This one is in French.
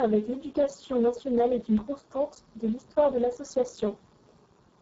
avec l'Éducation nationale est une constante de l'histoire de l'association.